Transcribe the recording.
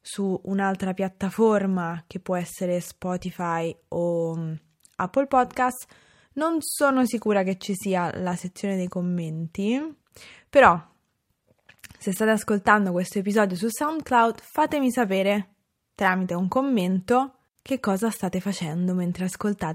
su un'altra piattaforma che può essere Spotify o mm, Apple Podcast. Non sono sicura che ci sia la sezione dei commenti, però se state ascoltando questo episodio su SoundCloud fatemi sapere tramite un commento che cosa state facendo mentre ascoltate